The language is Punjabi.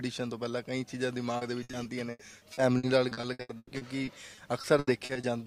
ਕੰਪੀਟੀਸ਼ਨ ਤੋਂ ਪਹਿਲਾਂ ਕਈ ਚੀਜ਼ਾਂ ਦਿਮਾਗ ਦੇ ਵਿੱਚ ਆਉਂਦੀਆਂ ਨੇ ਫੈਮਿਲੀ ਨਾਲ ਗੱਲ ਕਰਦਾ ਕਿਉਂਕਿ ਅਕਸਰ ਦੇਖਿਆ ਜਾਂਦਾ